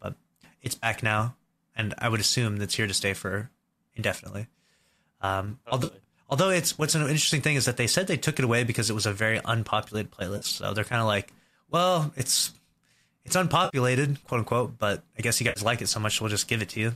But it's back now, and I would assume that's here to stay for indefinitely. Um, although although it's what's an interesting thing is that they said they took it away because it was a very unpopulated playlist. So they're kind of like, well, it's it's unpopulated, quote unquote, but I guess you guys like it so much, we'll just give it to you.